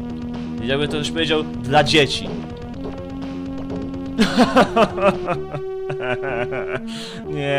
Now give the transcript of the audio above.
Jakby to już powiedział, dla dzieci.